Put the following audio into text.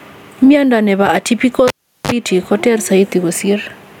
Mnyondo nebo Atypical hemolytic koter saiti kosir